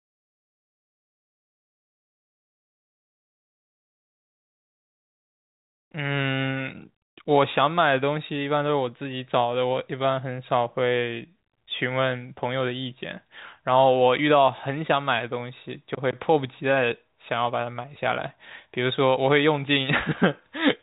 嗯，我想买的东西一般都是我自己找的，我一般很少会询问朋友的意见。然后我遇到很想买的东西，就会迫不及待地想要把它买下来。比如说，我会用尽，